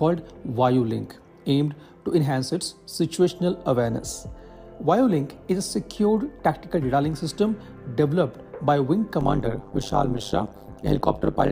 called Vayulink, aimed to enhance its situational awareness. Vayulink is a secured tactical data link system developed by Wing Commander Vishal Mishra, a helicopter pilot